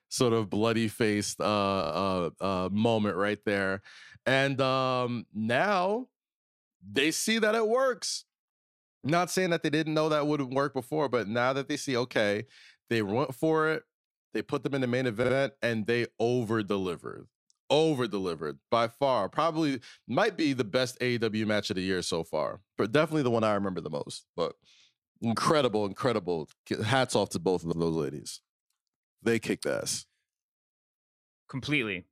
sort of bloody faced uh, uh, uh, moment right there. And um, now they see that it works. Not saying that they didn't know that wouldn't work before, but now that they see, okay, they went for it, they put them in the main event, and they over delivered over delivered by far. Probably might be the best AEW match of the year so far, but definitely the one I remember the most. But incredible, incredible. Hats off to both of those ladies. They kicked ass completely,